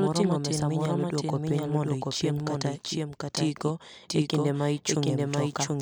ting'o mesa moro matin minyalo duoko piny mondo ichiem kata itigo e kinde ma ichung'